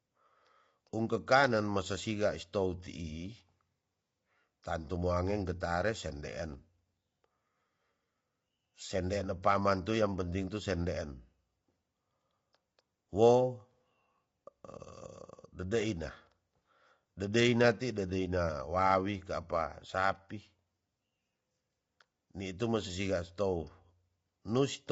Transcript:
Ung kekanen masa sia is tou tii tantu moangen ketare sendeen. senseen paman tu yang penting tu sendeen wo dedeina dedeina ti dedeina wawi kapa sapi nitu masisigas tou nus